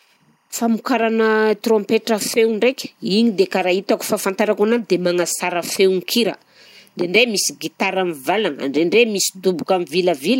Famokarana trompetra feo ndraika, igny dia karaha hitako fahafantarako ananjy dia magnasara feon-kira, indraindray misy gitara mivalagna, indraindray misy doboka mivilavila